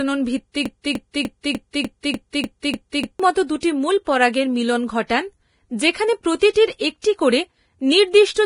ভিত্তিক পছন্দমতো দুটি মূল পরাগের মিলন ঘটান যেখানে প্রতিটির একটি করে নির্দিষ্ট